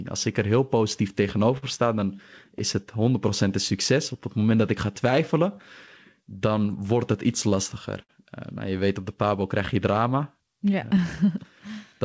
Als ik er heel positief tegenover sta, dan is het 100% een succes. Op het moment dat ik ga twijfelen, dan wordt het iets lastiger. Eh, nou, je weet, op de Pabo krijg je drama. Ja.